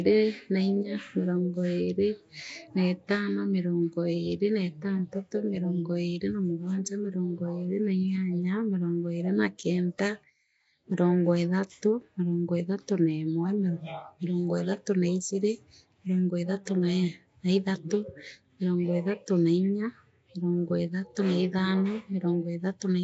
iiri naijira mirongo iiri nainga mirongo iiri neetano mirongo iiri na etantatu mirongo iiri na mugwanja mirongo iiri na inyanyanga mirongo iiri na kenda mihongo ethathi mirogo ethatu neemwe mirongo ethatu raijri mirungoiethatu haethatu neemwa mirongo ethatu hainga mirongo ethatu na ethano mirongo ethatu na